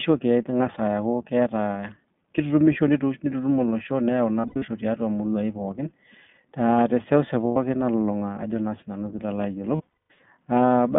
,kengas aaku keeta ,keitutumisho neitutum olosho, neyau enaibosho tiatua emuruai pookin te seuseu pookin nalulunga ajo naa sii nanu piilo ayiolou, aabasi